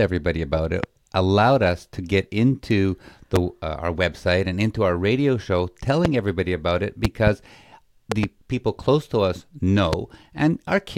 everybody about it allowed us to get into the uh, our website and into our radio show telling everybody about it because the people close to us know. And our